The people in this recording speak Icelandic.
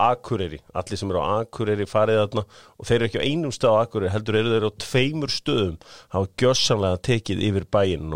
á Akureyri, allir sem eru á Akureyri farið aðna og þeir eru ekki á einum stað á Akureyri, heldur eru þeir á tveimur stöðum, hafa gjössanlega tekið yfir bæinn